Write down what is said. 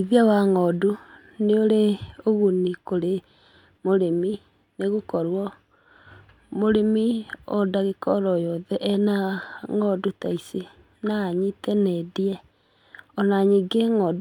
Ũrĩithia wa ng'ondu nĩũrĩ ũguni kũrĩ mũrĩmi, nĩgũkorwo mũrĩmi o ndagĩka o yothe ena ng'ondu ta ici no anyite nendie ona ningĩ ng'ondu